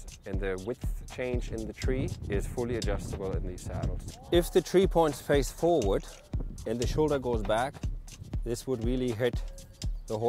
and the width change in the tree is fully adjustable in these saddles. If the tree points face forward and the shoulder goes back, this would really hit the